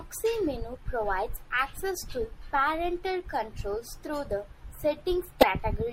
Moxi Menu provides access to parental controls through the settings category.